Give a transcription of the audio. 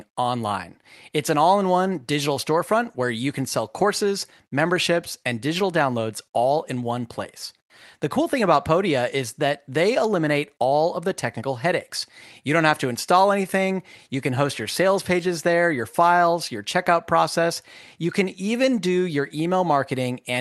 online. It's an all in one digital storefront where you can sell courses, memberships, and digital downloads all in one place. The cool thing about Podia is that they eliminate all of the technical headaches. You don't have to install anything. You can host your sales pages there, your files, your checkout process. You can even do your email marketing and